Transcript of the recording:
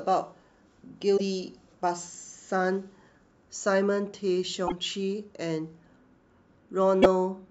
about Ghillie Basan Simon Tay Seong Chee and Ronald